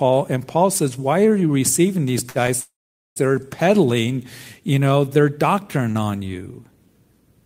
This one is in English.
Paul. And Paul says, Why are you receiving these guys that are peddling, you know, their doctrine on you?